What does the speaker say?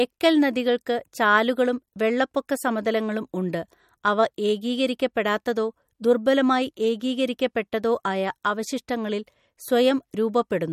എക്കൽ നദികൾക്ക് ചാലുകളും വെള്ളപ്പൊക്ക സമതലങ്ങളും ഉണ്ട് അവ ഏകീകരിക്കപ്പെടാത്തതോ ദുർബലമായി ഏകീകരിക്കപ്പെട്ടതോ ആയ അവശിഷ്ടങ്ങളിൽ സ്വയം രൂപപ്പെടുന്നു.